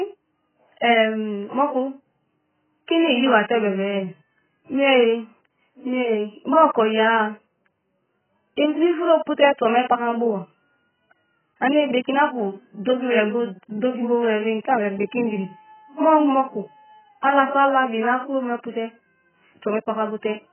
moku kini iyi ba te be-be mie mie in bari oko ye- a ini ifuro pu te be- be mie mie in bari oko ye a ini ifuro pu te tubo me pakam bo ba anie bekina pu dogi bo wrer be in kan bekin diri moku a so alabia in a in a furo me pute tubo me pakam bote